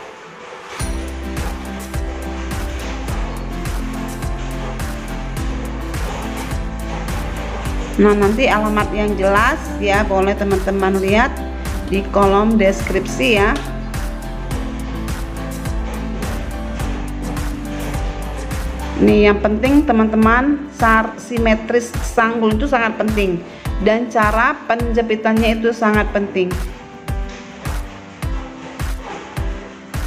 nah nanti alamat yang jelas ya boleh teman-teman lihat di kolom deskripsi ya Ini yang penting teman-teman simetris sanggul itu sangat penting dan cara penjepitannya itu sangat penting.